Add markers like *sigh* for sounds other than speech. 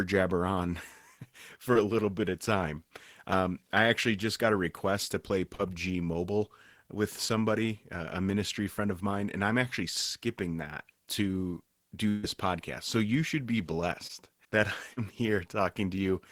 jabber on *laughs* for a little bit of time. Um, I actually just got a request to play PUBG Mobile with somebody, uh, a ministry friend of mine, and I'm actually skipping that to do this podcast. So you should be blessed that *laughs* I'm here talking to you.